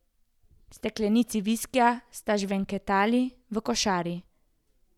Steklenici viskija sta žvenketali v košari.